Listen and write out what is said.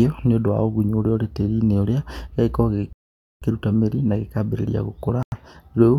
nĩ ũndũ wa ũgunyu ũrĩa ũkĩrĩ tĩri-inĩ ũrĩa, gĩgagĩkorwo gĩgĩkĩruta mĩri na gĩkambĩrĩria gũkũra. Rĩu